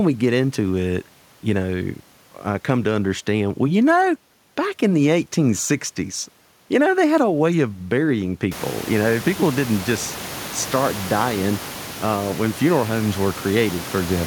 we get into it, you know, I come to understand, well, you know, back in the 1860s, you know, they had a way of burying people. You know, people didn't just start dying uh, when funeral homes were created, for example.